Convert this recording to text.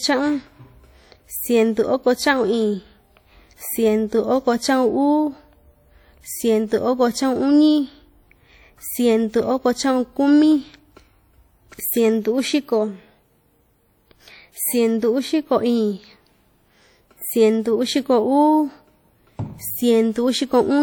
cha'un, siendu oko cha'un iin, siendu oko cha'un uu, siendu oko cha'un uñi, siendu oko cha'un kumi, siendu uxiko, siendu uxiko iin, siendu uxiko uu, siendu uxiko